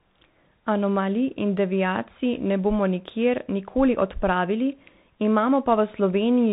Anomalij in deviacij ne bomo nikjer, nikoli odpravili, imamo pa v Sloveniji